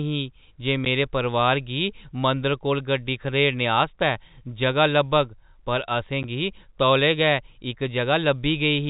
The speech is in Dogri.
ही जे मेरे परोआरै गी मंदरै कोल गड्डी खढेरने आस्तै जʼगा लब्भग पर असें गी तोलै गै इक जʼगा लब्भी गेई